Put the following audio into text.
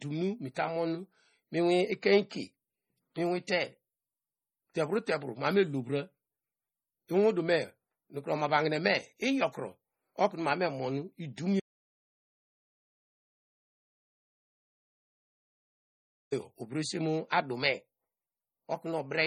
idum mita mon mu ekeiny iki mi inwi the tevuru tevuru me abome elovra unwudume nu kuru omavahineme iyikuro, oku nu me abo ku nu emon iduyo ovresen mu adume okunu